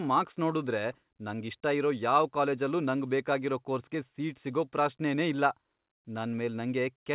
marks ನೋಡುದ್ರೆ ನಂಗಿಷ್ಟ ಇರೋ ಯಾವ್ ಕಾಲೇಜಲ್ಲೂ ನಂಗ್ ಬೇಕಾಗಿರೋ ಕೋರ್ಸ್ಗೆ ಸೀಟ್ ಸಿಗೋ ಪ್ರಶ್ನೆನೇ ಇಲ್ಲ.. ನನ್ ಮೇಲ್ ನಂಗೇ